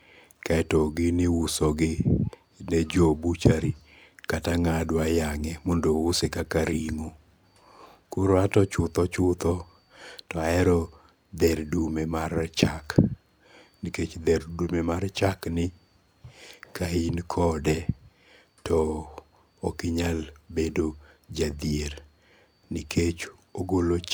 kaeto gin iuso gi ne jo ]butchery kata ng'a dwa yang'e mondo ouse kaka ring'o. Kor anto chutho chutho, to ahero dher dume mar chak. Nikech dher dume ma chak ni ka inkode to ok inyal bedo jadhier nikech ogolo